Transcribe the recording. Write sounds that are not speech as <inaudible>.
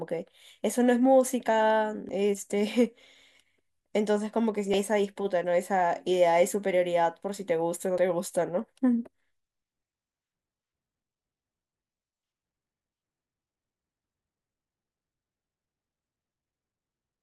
que eso no es música, este, <laughs> entonces como que ya hay esa disputa, ¿no? Esa idea de superioridad por si te gusta o no te gusta, ¿no? <laughs>